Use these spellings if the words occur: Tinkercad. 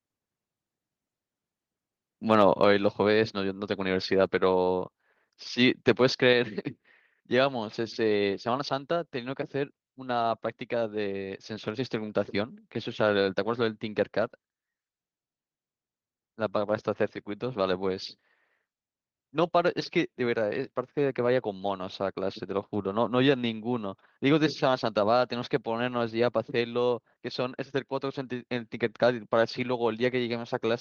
Bueno, hoy los jueves no, yo no tengo universidad, pero sí, te puedes creer. Llevamos ese Semana Santa teniendo que hacer una práctica de sensores de instrumentación, que es usar el, ¿te acuerdas lo del Tinkercad? La pa- para esto hacer circuitos, vale, pues no, para, es que, de verdad, es- parece que vaya con monos a clase, te lo juro. No, no hay ninguno. Digo de Semana Santa, va, tenemos que ponernos ya para hacerlo, que son, es hacer cuatro cosas en, ti- en Tinkercad para así luego el día que lleguemos a